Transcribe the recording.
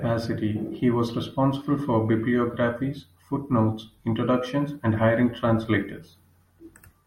capacity, he was responsible for bibliographies, footnotes, introductions, and hiring translators.